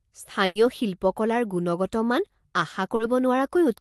স্থানীয় শিল্পকলাৰ গুণগত মান আশা কৰিব নোৱাৰাকৈ